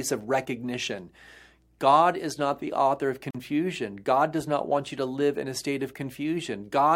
of recognition. God is not the author of confusion. God does not want you to live in a state of confusion. God